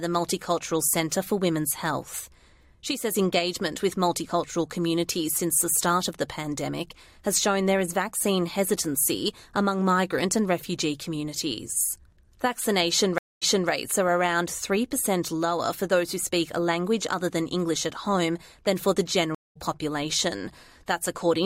the Multicultural Centre for Women's Health. She says engagement with multicultural communities since the start of the pandemic has shown there is vaccine hesitancy among migrant and refugee communities. Vaccination rates are around 3% lower for those who speak a language other than English at home than for the general population. That's according